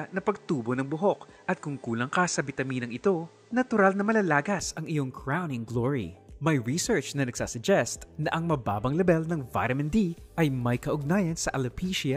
na pagtubo ng buhok at kung kulang ka sa bitaminang ito, natural na malalagas ang iyong crowning glory. May research na nagsasuggest na ang mababang level ng vitamin D ay may kaugnayan sa alopecia